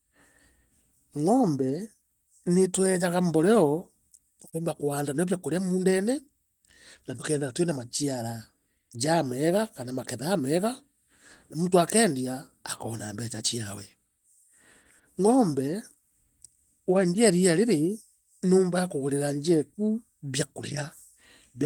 Ngombe nitweejaga mboleo tukoomba i kuaanda neo biakuria muundene na tukeethira twina machiara jaamega kana mathetha jaamega na muntu akeendia akoona mbecha chiawe. Ngombe weendia iria riri, nuumbaa kugurira njaa eku biakuria bia